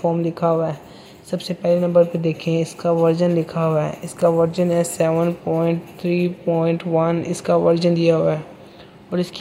inform लिखा हुआ है सबसे पहले नंबर पे देखें इसका वर्जन लिखा हुआ है इसका वर्जन है seven point three point one इसका वर्जन दिया हुआ है और इसकी